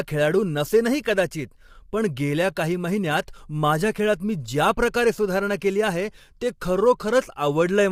खेळाडू नसेनही कदाचित, पण गेल्या काही महिन्यांत माझ्या खेळात मी ज्या प्रकारे सुधारणा केली आहे ते खरोखरंच आवडलंय